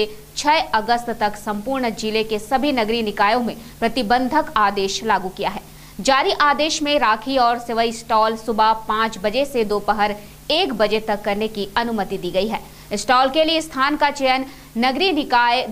6 अगस्त तक संपूर्ण जिले के सभी नगरीय निकायों में प्रतिबंधक आदेश लागू किया है जारी आदेश में राखी और सिवई स्टॉल सुबह पाँच बजे से दोपहर एक बजे तक करने की अनुमति दी गई है स्टॉल के लिए स्थान का चयन नगरीय निकाय